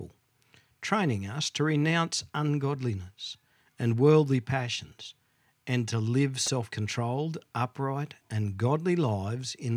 training us to renounce ungodliness and worldly passions, and to live self controlled, upright, and godly lives in